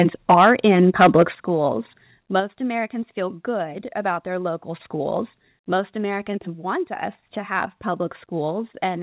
are in public schools. Most Americans feel good about their local schools. Most Americans want us to have public schools. And